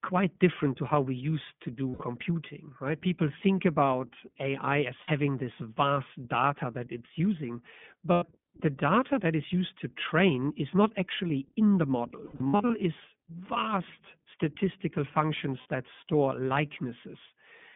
quite different to how we used to do computing, right? People think about AI as having this vast data that it's using, but the data that is used to train is not actually in the model. The model is vast statistical functions that store likenesses,